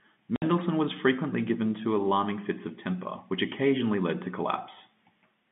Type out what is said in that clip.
Mendelssohn was frequently given to alarming fits of temper which occasionally led to collapse.